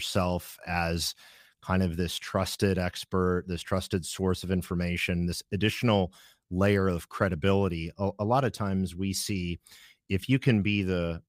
yourself as kind of this trusted expert, this trusted source of information, this additional layer of credibility. A, a lot of times we see if you can be the